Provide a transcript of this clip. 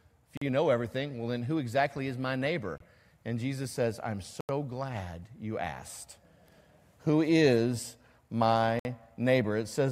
if you know everything, well, then who exactly is my neighbor? And Jesus says, I'm so glad you asked. Who is my neighbor? It says